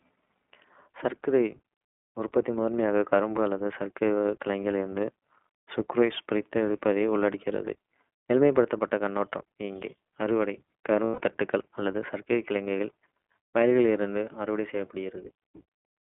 சர்க்கரை உற்பத்தி முதன்மையாக கரும்பு அல்லது சர்க்கரைவள்ளிக்கிழங்கிலிருந்து சுக்ரோஸைப் பிரித்தெடுப்பதை உள்ளடக்குகிறது. எளிமைப்படுத்தப்பட்ட கண்ணோட்டம் இங்கே. அறுவடை கரும்புத் தண்டுகள் அல்லது சர்க்கரைவள்ளிக்கிழங்கு வயல்களில் இருந்து அறுவடை செய்யப்படுகிறது.